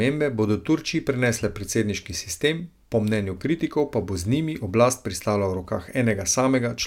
spremembe bodo Turčiji prinesle predsedniški sistem, po mnenju kritikov pa bo z njimi oblast pristala v rokah enega samega